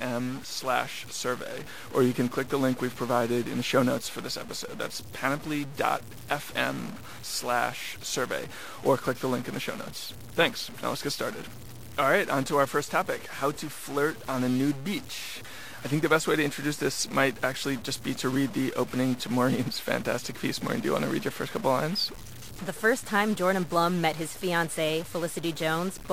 slash survey, or you can click the link we've provided in the show notes for this episode. That's panoply.fm slash survey, or click the link in the show notes. Thanks. Now let's get started. All right, on to our first topic how to flirt on a nude beach. I think the best way to introduce this might actually just be to read the opening to Maureen's fantastic piece. Maureen, do you want to read your first couple lines? The first time Jordan Blum met his fiancee, Felicity Jones,